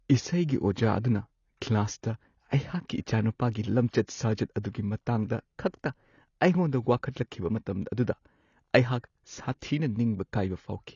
ꯏꯁꯩꯒꯤ ꯑꯣꯖꯥ ꯑꯗꯨꯅ ꯀ꯭ꯂꯥꯁꯇ ꯑꯩꯍꯥꯛꯀꯤ ꯏꯆꯥꯅꯨꯄꯥꯒꯤ ꯂꯝꯆꯠ-ꯁꯥꯖꯠ ꯑꯗꯨꯒꯤ ꯃꯇꯥꯡꯗ ꯈꯛꯇ ꯑꯩꯉꯣꯟꯗ ꯋꯥꯀꯠꯂꯛꯈꯤꯕ ꯃꯇꯝ ꯑꯗꯨꯗ ꯑꯩꯍꯥꯛ ꯁꯥꯊꯤꯅ ꯅꯤꯡꯕ ꯀꯥꯏꯕ ꯐꯥꯎꯈꯤ ꯫